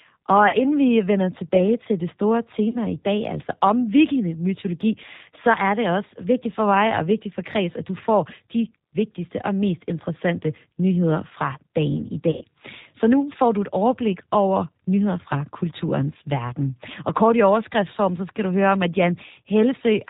Og inden vi vender tilbage til det store tema i dag, altså om vikingemytologi, så er det også vigtigt for mig og vigtigt for Kreds, at du får de vigtigste og mest interessante nyheder fra dagen i dag. Så nu får du et overblik over nyheder fra kulturens verden. Og kort i overskriftsform, så skal du høre om, at Jan Hellesø